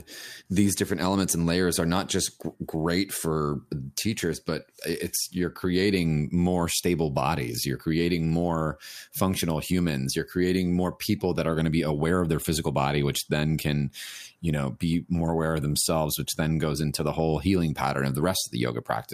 these different elements and layers are not just g- great for teachers, but it's you're creating more stable bodies, you're creating more functional humans, you're creating more people that are going to be aware of their physical body, which then can, you know, be more aware of themselves, which then goes into the whole healing pattern of the rest of the yoga practice.